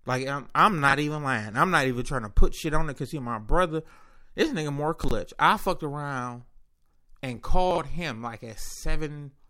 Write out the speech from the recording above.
Like I'm I'm not even lying. I'm not even trying to put shit on it because he my brother. This nigga more clutch. I fucked around and called him like at seven